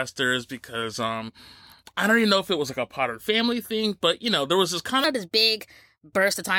because um, I don't even know if it was like a Potter family thing, but you know there was this kind of this big burst of time